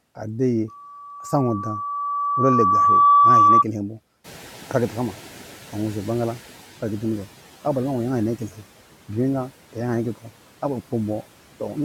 anda i y sawo ada lo lega he anyen anyenkyle bo bra kidaga ma da nwo zo bgde a ba loomi yang angenkgile he bim yang anyenkyil to a kpo bo